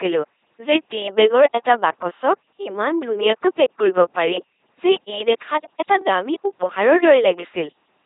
যে টী বেগৰ এটা বাকচক ইমান ধুনীয়াকৈ পেক কৰিব পাৰি যে ই দেখাত এটা দামী উপহাৰৰ দৰে লাগিছিল।